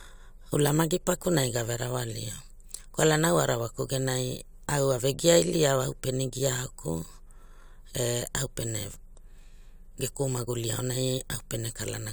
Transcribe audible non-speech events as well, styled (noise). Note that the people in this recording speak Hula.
ulamagi pakuna gave rawalio kwalana au arawaku genai au ave gia iligao au gene gia au ku e aupere (hesitation) geku maguliai aorai au pene kala